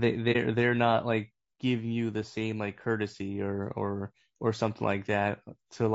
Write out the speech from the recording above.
they they're they're not like giving you the same like courtesy or or or something like that to